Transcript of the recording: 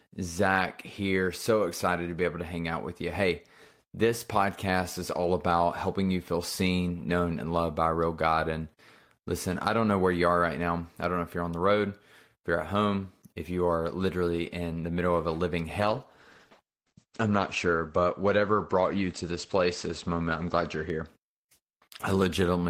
Zach here. So excited to be able to hang out with you. Hey, this podcast is all about helping you feel seen, known, and loved by a real God. And listen, I don't know where you are right now. I don't know if you're on the road, if you're at home, if you are literally in the middle of a living hell. I'm not sure, but whatever brought you to this place, this moment, I'm glad you're here. I legitimately